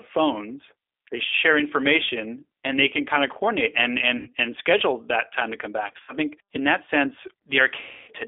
phones. They share information and they can kind of coordinate and and and schedule that time to come back. So I think in that sense, the arcade